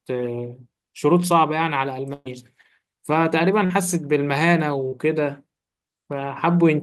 آه، شروط صعبة يعني على ألمانيا فتقريبا حست بالمهانة وكده فحبوا